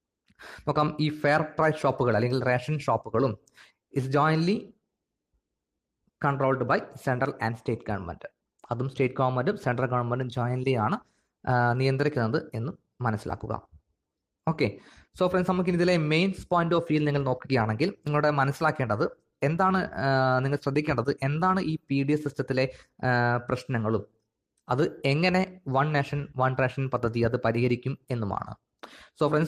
നോക്കാം ഈ fair price ഷോപ്പുകൾ അല്ലെങ്കിൽ റേഷൻ ഷോപ്പുകളും is jointly controlled by central and state government അതും സ്റ്റേറ്റ് ഗവൺമെൻറ്റും സെൻട്രൽ ഗവൺമെൻറ്റും ജോയിൻലി ആണ് നിയന്ത്രിക്കുന്നത് എന്നും മനസ്സിലാക്കുക ഓക്കെ സോ ഫ്രണ്ട്സ് നമുക്ക് ഇതിലെ മെയിൻസ് പോയിന്റ് ഓഫ് വ്യൂ നിങ്ങൾ നോക്കുകയാണെങ്കിൽ നിങ്ങളുടെ മനസ്സിലാക്കേണ്ടത് എന്താണ് നിങ്ങൾ ശ്രദ്ധിക്കേണ്ടത് എന്താണ് ഈ പി ഡി എസ് സിസ്റ്റത്തിലെ പ്രശ്നങ്ങളും അത് എങ്ങനെ വൺ നേഷൻ വൺ റേഷൻ പദ്ധതി അത് പരിഹരിക്കും എന്നുമാണ് സോ ഫ്രണ്ട്സ്